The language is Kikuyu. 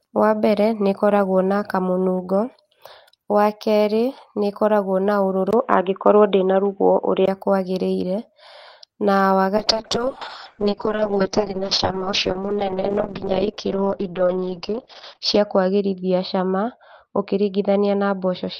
Wambere nĩĩkoragwo na kamũnungo. Wakerĩ nĩkoragwo na kaũrũrũ angĩkorwo ndĩnarugwo ũrĩa kwagĩrĩire na wagatatũ nĩ ĩkoragwo ĩtari na cama ũcio mũnene no nginya ĩkĩrwo indo nyingĩ cia kwagĩrithia cama ũkĩringĩthania na mboco